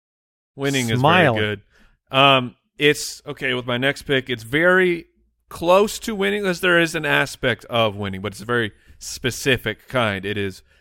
We're yeah, winning Smiling. is very good. Um, it's okay with my next pick. It's very close to winning, as there is an aspect of winning, but it's a very specific kind. It is